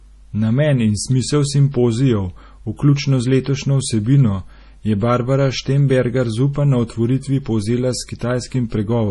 Namen in smisel simpozijev, vključno z letošnjo vsebino, je Barba Štembergar Zupan na otvoritvi povzela s kitajskim pregovorom: